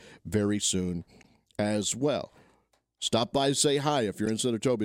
very soon as well. Stop by, say hi if you're in Senatobia